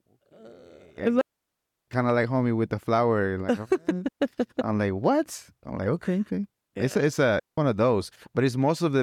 It's like kind of like homie with the flower. Like, I'm like, what? I'm like, okay, okay. Yeah. It's a, it's a one of those, but it's most of it